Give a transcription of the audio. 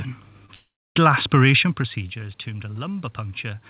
aspiration procedure is termed a lumbar puncture,